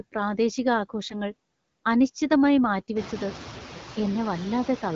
പ്രാദേശിക ആഘോഷങ്ങൾ അനിശ്ചിതമായി മാറ്റിവച്ചത് എന്നെ വല്ലാതെ